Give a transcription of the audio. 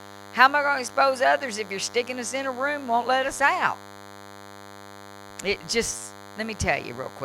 How am I going to expose others if you're sticking us in a room, won't let us out? It just, let me tell you real quick.